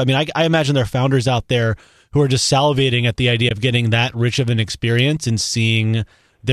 I mean, I, I imagine there are founders out there who are just salivating at the idea of getting that rich of an experience and seeing their